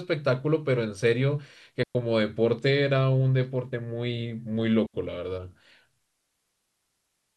espectáculo, pero en serio que como deporte era un deporte muy, muy loco, la verdad.